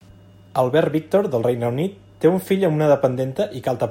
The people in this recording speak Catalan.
Albert Víctor del Regne Unit té un fill amb una dependenta i cal tapar